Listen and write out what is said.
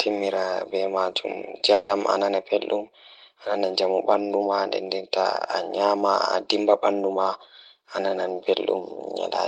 njam e nder hoore, miɗo waawi njiddaade fiyaangu ngal sabu miɗo waɗa waawde njoɓdi ngal ko rewɓe ngal. Mi njiddaade fiyaangu goɗɗo ngal ngam ndiyam e rewɓe ngal, ko goɗɗo fiyaangu ngal jokkondirde